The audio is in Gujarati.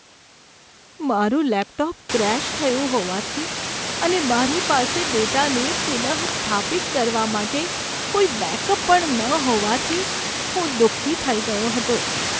મારું લેપટોપ ક્રેશ થયું હોવાથી અને મારી પાસે ડેટાને પુનઃસ્થાપિત કરવા માટે કોઈ બેકઅપ પણ ન હોવાથી હું દુઃખી થઈ ગયો હતો.